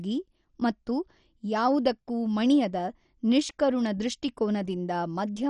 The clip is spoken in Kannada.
ಮತ್ತು ಯಾವುದಕ್ಕೂ ಮಣಿಯದ ನಿಷ್ಕರುಣ ದೃಷ್ಟಿಕೋನದಿಂದ ಮಧ್ಯಮ